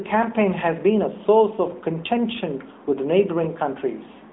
campaign has been a source of contention with neighbouring countries